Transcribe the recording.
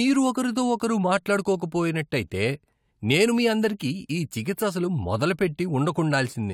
మీరు ఒకరితో ఒకరు మాట్లాడుకోక పోయినట్టయితే, నేను మీ అందరికి ఈ చికిత్స అసలు మొదలుపెట్టి ఉండకుండాల్సింది